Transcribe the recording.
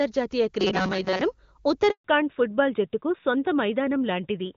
అంతర్జాతీయ క్రీడా మైదానం ఉత్తరాఖండ్ ఫుట్ బాల్ జట్టుకు సొంత మైదానం లాంటిది.